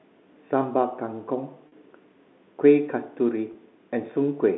Sambal Kangkong Kuih Kasturi and soon kway